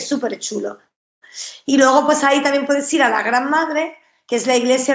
es súper chulo. Y luego, pues ahí también puedes ir a la Gran Madre, que es la iglesia